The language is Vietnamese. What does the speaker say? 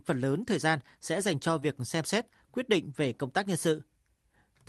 phần lớn thời gian sẽ dành cho việc xem xét quyết định về công tác nhân sự,